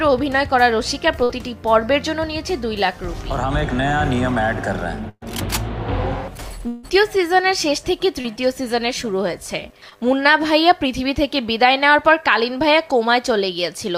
অভিনয় করা রসিকা প্রতিটি পর্বের জন্য নিয়েছে দুই লাখ রুপি দ্বিতীয় সিজনের শেষ থেকে তৃতীয় সিজনের শুরু হয়েছে মুন্না ভাইয়া পৃথিবী থেকে বিদায় নেওয়ার পর কালীন ভাইয়া কোমায় চলে গিয়েছিল